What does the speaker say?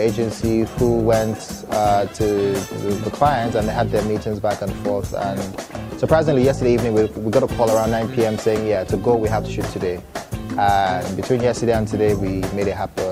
agency who went uh, to the clients and they had their meetings back and forth. And surprisingly, yesterday evening, we, we got a call around 9 p.m. saying, yeah, to go, we have to shoot today. And between yesterday and today, we made it happen.